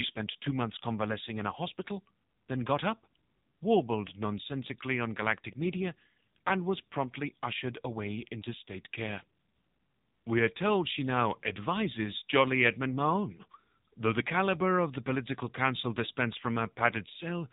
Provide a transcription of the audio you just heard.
spent two months convalescing in a hospital, then got up, warbled nonsensically on galactic media, and was promptly ushered away into state care. We are told she now advises Jolly Edmund Mahon though the calibre of the political council dispensed from her padded cell